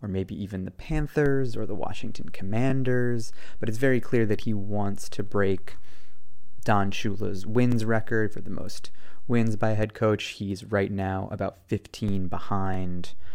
or maybe even the Panthers or the Washington Commanders, but it's very clear that he wants to break Don Shula's wins record for the most wins by head coach. He's right now about 15 behind.